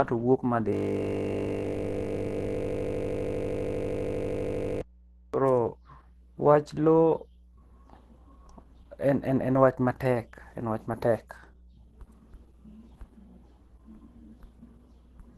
ng'ato wuok madhi biro wach lowo en en wach matek en wach matek.